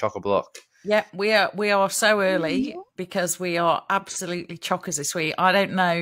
chock a block. Yeah, we are we are so early because we are absolutely chockers this week. I don't know